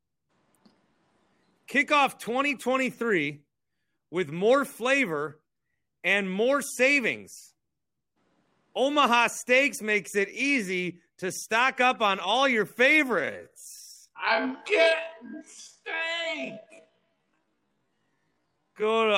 Kick off 2023 with more flavor and more savings. Omaha Steaks makes it easy to stock up on all your favorites. I'm getting steak. Go to